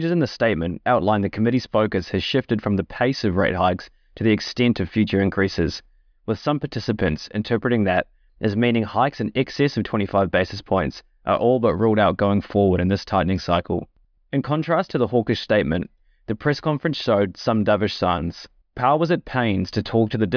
in the statement outline the committee's focus has shifted from the pace of rate hikes to the extent of future increases, with some participants interpreting that as meaning hikes in excess of 25 basis points are all but ruled out going forward in this tightening cycle. In contrast to the hawkish statement, the press conference showed some dovish signs. Powell was at pains to talk to the